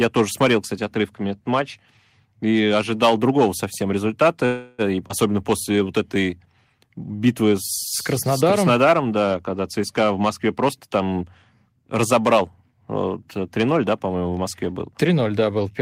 Я тоже смотрел, кстати, отрывками этот матч и ожидал другого совсем результата, и особенно после вот этой битвы с, с Краснодаром. С Краснодаром, да, когда ЦСКА в Москве просто там разобрал вот 3-0, э, да, по-моему, в Москве был? 3-0, да, был в